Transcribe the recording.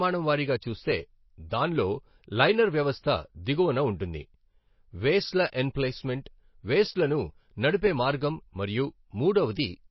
నిర్మాణం వారీగా చూస్తే దాన్లో లైనర్ వ్యవస్థ దిగువన ఉంటుంది, వేస్ట్ల ఎంప్లేస్మెంట్ వేస్ట్లను నడుపే మార్గం మరియు మూడవది